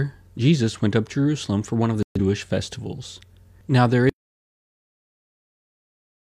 Jesus went up to Jerusalem for one of the Jewish festivals. Now there